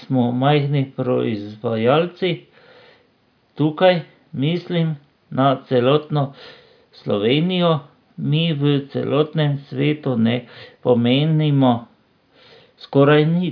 smo majhni proizvajalci, tukaj mislim na celotno Slovenijo, mi v celotnem svetu ne pomenimo skoraj